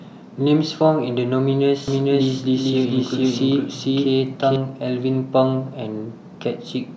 Names found in The nominees' list This Year include C K Tang Alvin Pang and Catchick